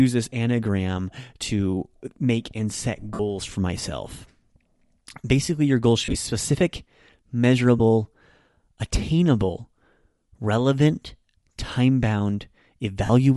this anagram to make and set goals for myself. Basically, your goal should be specific, measurable, attainable, relevant, time bound, evaluated,